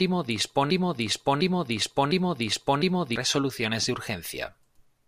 dispone resoluciones de urgencia.